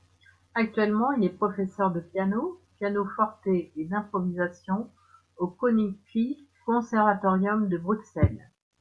Actuellement, il est professeur de piano, pianoforte et d’improvisation au Koninklijk Conservatorium de Bruxelles.